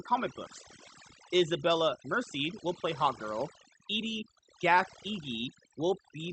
comic books. Isabela Merced will play Hawk Girl, Edie Gath Iggy will be